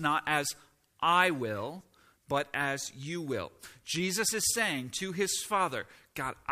not as I will, but as you will. Jesus is saying to his father, God,